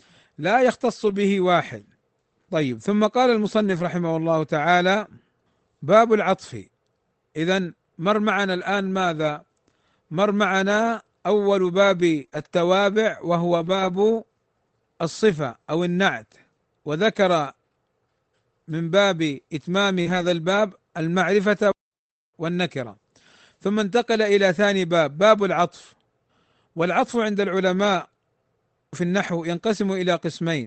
لا يختص به واحد طيب ثم قال المصنف رحمه الله تعالى باب العطف اذا مر معنا الان ماذا مر معنا اول باب التوابع وهو باب الصفه او النعت وذكر من باب اتمام هذا الباب المعرفه والنكره ثم انتقل الى ثاني باب باب العطف والعطف عند العلماء في النحو ينقسم الى قسمين